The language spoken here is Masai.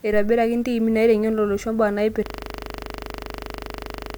Eitobiraki ntiimi naiteng'en olosho mbaa naipirta